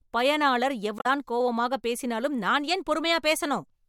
பயனாளர் எவ்வளவுதான் கோவமா பேசினாலும் , நான் ஏன் பொறுமையா பேசணும் ?